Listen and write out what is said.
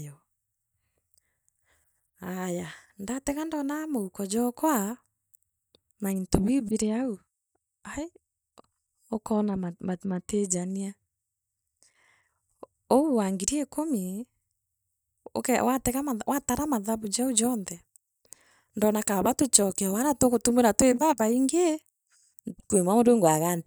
aayaa, ndatega ndoonaa muuko jwokwa ma into biu biriau, aaii ukoona ma ma matijania uu wa ngiri ikumi, uke watikama watara mathabu jaa jonthe, ndona kaaba tuchoke oo aria tugutumura twi babaingi, ntuku imwe Murungu agaanteethia